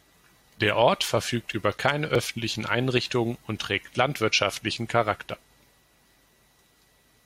Der Ort verfügt über keine öffentlichen Einrichtungen und trägt landwirtschaftlichen Charakter.